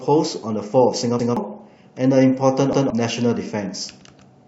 posts on the fall of Singapore and importance of national defence